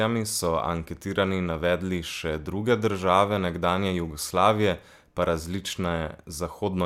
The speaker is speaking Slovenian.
so anketirani navedli še druge države nekdanje Jugoslavije, pa različne